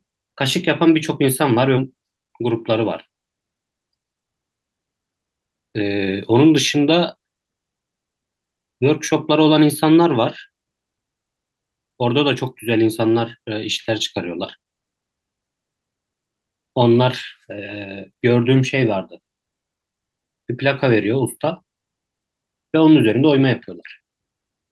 Kaşık yapan birçok insan var ve grupları var. E, onun dışında workshopları olan insanlar var. Orada da çok güzel insanlar e, işler çıkarıyorlar. Onlar e, gördüğüm şey vardı. Bir plaka veriyor usta ve onun üzerinde oyma yapıyorlar.